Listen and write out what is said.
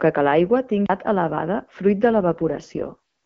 que l'aigua tingui salinitat elevada fruit de l'evaporació.